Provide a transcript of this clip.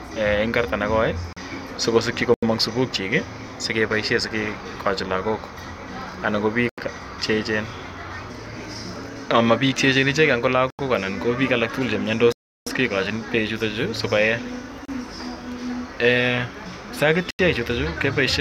eng' kasarta ne koi si kosikchi komang' supukchik asikepaishe kekachi lagok anan ko piik che echen. Ama piik che echen ichegei angot lagok anan ko piik alak tugul che miandos kekachin pechutachu asi ko ee. Sakitiechutachu kepaishe